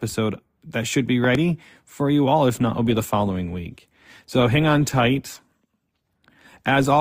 episode that should be ready for you all. If not, it'll be the following week. So hang on tight. As